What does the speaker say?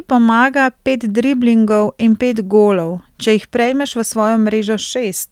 pomaga pet driblingov in pet golov, če jih prejmeš v svojo mrežo šest?